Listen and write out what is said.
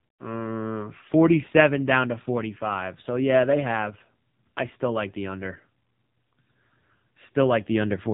Uh, 47 down to 45. So, yeah, they have. I still like the under. Still like the under